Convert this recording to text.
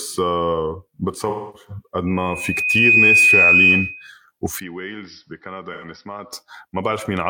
آه، بتصور قد ما في كتير ناس فاعلين وفي ويلز بكندا يعني سمعت ما بعرف مين